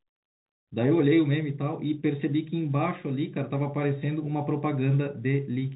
Daí eu olhei o meme e tal e percebi que embaixo ali, cara, tava aparecendo uma propaganda de líquido